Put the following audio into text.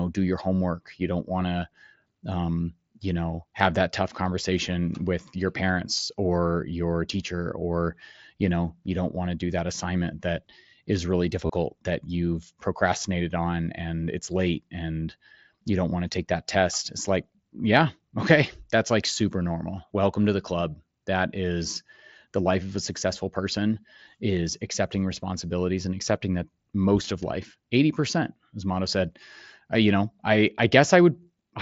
do your homework. You don't want to um, you know have that tough conversation with your parents or your teacher or you know you don't want to do that assignment that is really difficult that you've procrastinated on and it's late and you don't want to take that test it's like yeah okay that's like super normal welcome to the club that is the life of a successful person is accepting responsibilities and accepting that most of life 80% as Mato said uh, you know i i guess i would